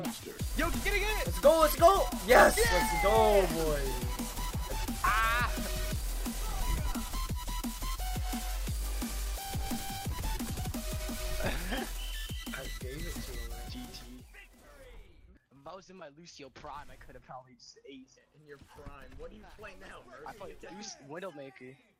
Yo, get it, get it! Let's go, let's go! Yes! Yeah. Let's go, boys! gave it to him. GG. If I was in my Lucio Prime, I could have probably just ate it. In your Prime, what do you play now, Mercy? I play Luce Widowmaker.